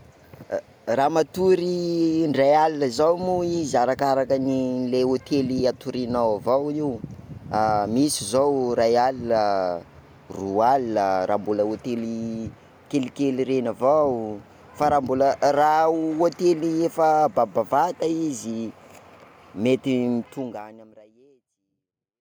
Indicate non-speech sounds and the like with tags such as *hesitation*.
Raha matory indray alina zao mo izy arakaraka le hotely hatorinao avao io, *hesitation* misy zao ray alina, roa alina, ra mbola hotely kelikely reny avao, fa ra mbola- raha hotely efa bavabavata izy mety ho tonga any amin'ny ray hetsy, roa